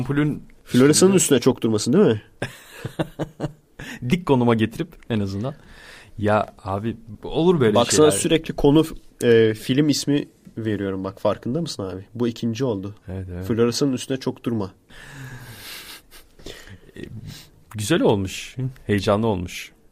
ampulün Floresanın Şimdi... üstüne çok durmasın değil mi? Dik konuma getirip en azından. Ya abi olur böyle Baksana şeyler. Baksana sürekli konu e, film ismi veriyorum bak farkında mısın abi? Bu ikinci oldu. Evet, evet. Floresanın üstüne çok durma. E, güzel olmuş. Heyecanlı olmuş.